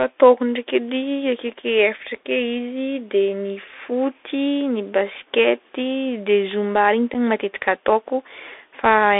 fataoko ndraiky edy akekeo efatra ake izy de ny footy, ny baskety, de zumba regny matetika ataoko, fa